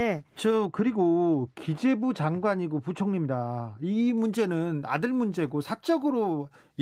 저, 그리고 기재부 장관이고 부총리입니다. 이 문제는 아들 문제고 사적으로